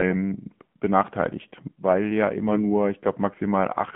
Parteien benachteiligt. Weil ja immer nur, ich glaube, maximal acht